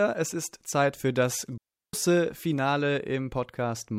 Es ist Zeit für das große Finale im Podcast